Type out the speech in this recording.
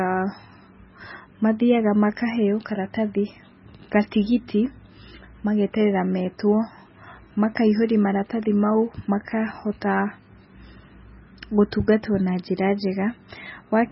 mathiaga makaheo karatathi, gatigiti, mageterera metwo, makaihũria maratathi mau, makahota gũtungatwo na njĩra njega.